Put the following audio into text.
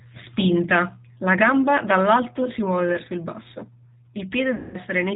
Spinta: La gamba dall'alto si muove verso il basso. Il piede essere